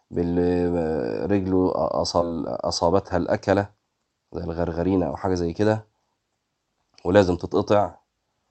بالرجل أصابتها أصابتها الأكلة زي الغرغرينة أو حاجة زي كده ولازم تتقطع